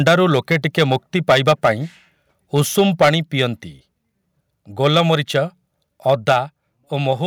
ଥଣ୍ଡାରୁ ଲୋକ ଟିକେ ମୁକ୍ତି ପାଇବାପାଇଁ ଉଷୁମ ପାଣି ପିଅନ୍ତି । ଗୋଲମରୀଚ, ଅଦା ଓ ମହୁ